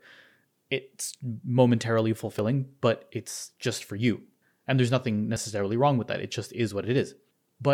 it's momentarily fulfilling, but it's just for you. And there's nothing necessarily wrong with that. It just is what it is.